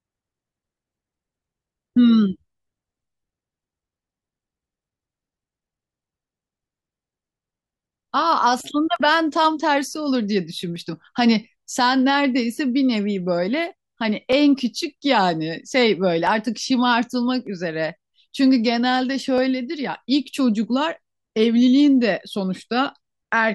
Hmm. Aa, aslında ben tam tersi olur diye düşünmüştüm. Hani sen neredeyse bir nevi böyle hani en küçük yani şey böyle artık şımartılmak üzere. Çünkü genelde şöyledir ya ilk çocuklar evliliğin de sonuçta